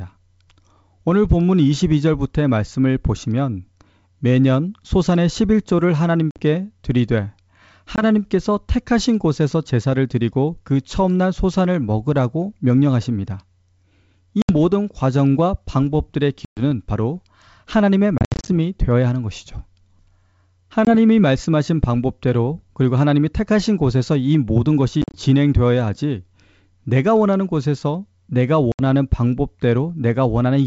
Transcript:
오늘 본문 22절부터의 말씀을 보시면 매년 소산의 11조를 하나님께 드리되 하나님께서 택하신 곳에서 제사를 드리고 그 처음날 소산을 먹으라고 명령하십니다. 이 모든 과정과 방법들의 기준은 바로 하나님의 말씀이 되어야 하는 것이죠. 하나님이 말씀하신 방법대로 그리고 하나님이 택하신 곳에서 이 모든 것이 진행되어야 하지 내가 원하는 곳에서 내가 원하는 방법대로 내가 원하는